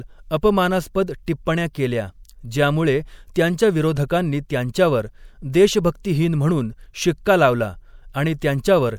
अपमानास्पद टिप्पण्या केल्या, ज्यामुळे त्यांच्या विरोधकांनी त्यांच्यावर देशभक्तीहीन म्हणून शिक्का लावला आणि त्यांच्यावर